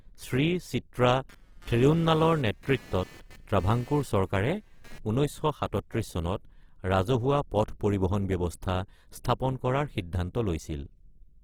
শ্ৰী চিত্ৰা থিৰুন্নালৰ নেতৃত্বত ট্ৰাভাঙ্কোৰ চৰকাৰে ১৯৩৭ চনত ৰাজহুৱা পথ পৰিবহন ব্যৱস্থা স্থাপন কৰাৰ সিদ্ধান্ত লৈছিল।